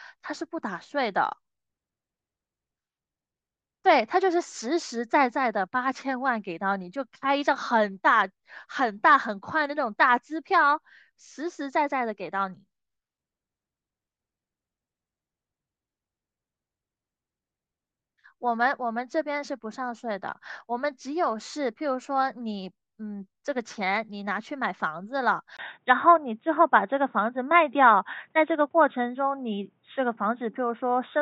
它是不打税的，对，它就是实实在在的八千万给到你，就开一张很大、很大、很宽的那种大支票，实实在在的给到你。我们我们这边是不上税的，我们只有是，譬如说你，嗯，这个钱你拿去买房子了，然后你之后把这个房子卖掉，在这个过程中，你这个房子譬如说升